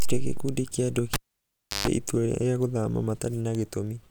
gũtire gĩkundi kia andũ itua ria gũthama matarĩ na gĩtũmi.